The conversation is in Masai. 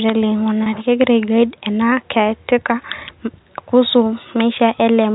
sipitali aikunari, kegira aigaid ena caretaker kuhusu maisha e ale